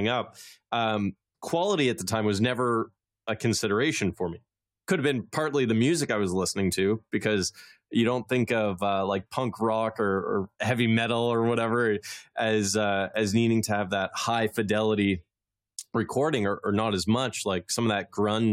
up? Um, quality at the time was never a consideration for me. Could have been partly the music I was listening to because you don't think of uh, like punk rock or, or, heavy metal or whatever as uh, as needing to have that high fidelity recording or, or, not as much like some of that grunge